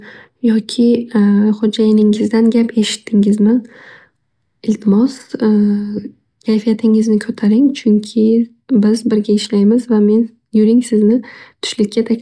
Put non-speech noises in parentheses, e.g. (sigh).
yoki (hesitation) xo'jayingizdan gap eshittingizmi? Iltimos (hesitation) kayfiyatingizni ko'taring, chunki biz birga ishlaymiz. Va men yuring sizni tushlikka